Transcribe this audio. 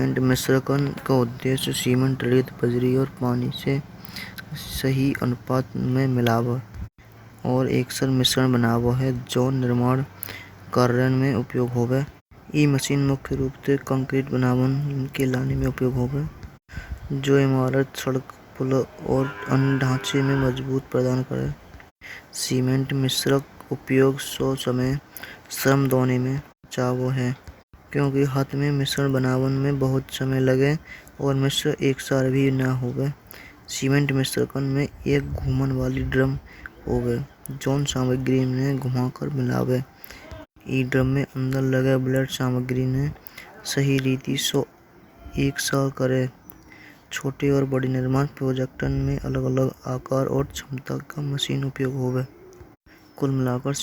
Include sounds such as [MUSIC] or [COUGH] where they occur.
में सेकंड और पानी से और एक्शन मिश्र बना हुआ है। जो निर्माण कार्य में उपयोग हो गाए। ई मशीन मुख्य रूप से कांक्रीट बनावन के लाने में उपयोग होगा। और अंदाचि में मजबुत प्रदान करन सोचने शर्म धोने में चाहु है। क्योकि हाथ में मिश्रण बनावट में बहुत समय लगे और मिश्र एक सल भी न होगा। [NOISE] सामग्री में घुमा कर मिलावे प्रोजेक्टर में अलग अलग आकार और क्षमता का मशीन उपयोग